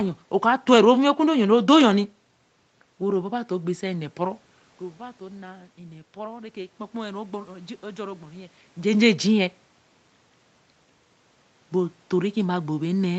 yo, o ka tor wa re owi ku yo o do yo ni, we ru ba ba toō kpbin se ena poru, ru ba ba toō na ene poru re ke epkun kpkun ru jorre or bor ru yen, njenje ejiyen, bo toe re ka ma gbo be ne